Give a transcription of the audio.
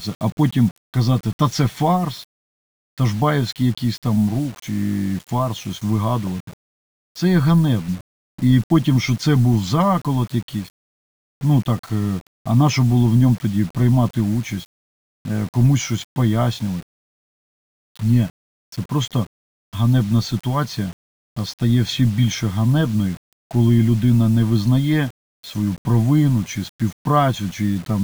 все, а потім казати, та це фарс, та ж баївський якийсь там рух чи фарс, щось вигадувати. Це є ганебно і потім, що це був заколот якийсь. Ну так, е, а на що було в ньому тоді приймати участь, е, комусь щось пояснювати? Ні, це просто ганебна ситуація а стає все більше ганебною, коли людина не визнає свою провину чи співпрацю, чи там,